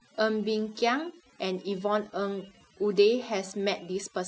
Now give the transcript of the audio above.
Ng Bee Kia and Yvonne Ng Uhde has Met This Person